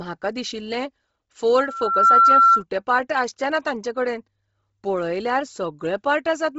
म्हाका दिशिल्लें फोर्ड फोकसाचें सुटे पार्ट आसचें ना तांचेकडेन, पळयल्यार सगळे पार्ट आसात